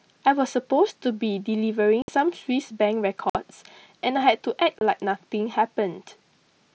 I was supposed to be delivering some Swiss Bank records and I had to act like nothing happened